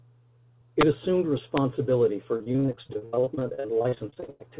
It assumed responsibility for Unix development and licensing